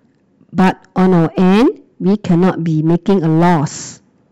but on our end we cannot be making a loss